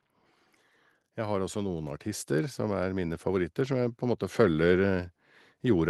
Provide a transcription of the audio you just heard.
Jeg har også noen artister som er mine favoritter som jeg på en måte følger jorda